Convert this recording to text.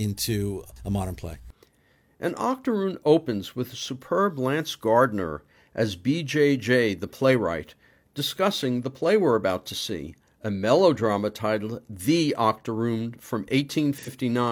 into a modern play. And Octoroon opens with the superb Lance Gardner as BJJ, the playwright, discussing the play we're about to see, a melodrama titled The Octoroon from 1859.